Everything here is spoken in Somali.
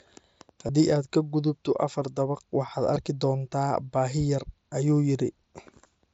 Haddii aad ka gudubto afar dabaq, waxaad arki doontaa baahi yar, ayuu yidhi.